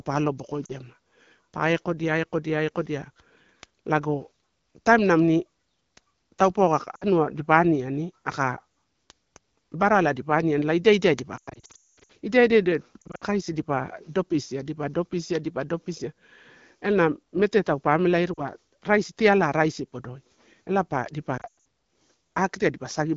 taupe alobokodiama, pa aikodia, aikodia, aikodia lago taim namini taupeuwa ka amua dipa aniani aka barala dipa aniani ela ida idaia dipa kaisi. Ida idaio de dipa kaisia dipa dopoisia, dipa dopoisia, dipa dopoisia ela na mete taupe amela irua raisi tialai raisi podoi. Ela pa dipa akitiai dipa